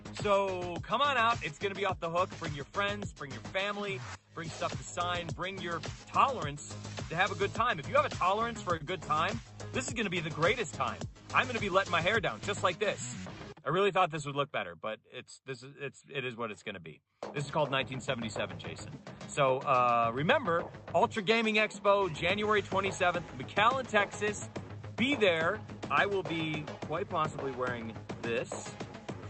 So come on out. It's going to be off the hook. Bring your friends, bring your family, bring stuff to sign, bring your tolerance to have a good time. If you have a tolerance for a good time, this is going to be the greatest time. I'm going to be letting my hair down just like this. I really thought this would look better, but it's this is it's it is what it's going to be. This is called 1977, Jason. So uh, remember, Ultra Gaming Expo, January 27th, McAllen, Texas. Be there. I will be quite possibly wearing this,